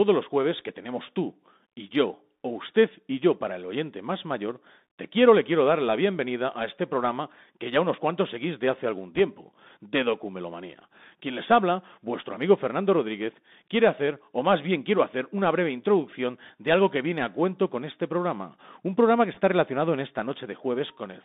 todos los jueves que tenemos tú y yo, o usted y yo para el oyente más mayor, te quiero, le quiero dar la bienvenida a este programa que ya unos cuantos seguís de hace algún tiempo, de Documelomanía. Quien les habla, vuestro amigo Fernando Rodríguez, quiere hacer, o más bien quiero hacer, una breve introducción de algo que viene a cuento con este programa. Un programa que está relacionado en esta noche de jueves con el